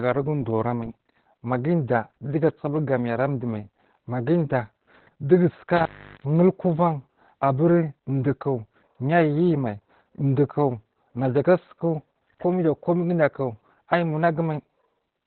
aruga dura mai maga uda dugu suko diyya aburi nagu aruga dura mai maga udiyya dugu suka ciwo gami ara dowo mai maga udiyya dowogu suka ulkavan aburi dowokuya yuyimai, dowoku naja a gasuku komai da komai gudiyyaku ayi munagu mai